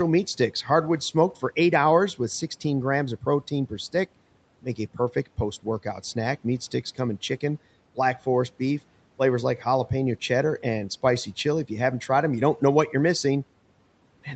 meat sticks, hardwood smoked for eight hours with 16 grams of protein per stick. Make a perfect post workout snack. Meat sticks come in chicken, black forest beef, flavors like jalapeno cheddar and spicy chili. If you haven't tried them, you don't know what you're missing. Man,